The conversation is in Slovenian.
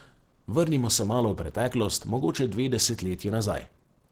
Vrnimo se malo v preteklost, mogoče dve desetletji nazaj.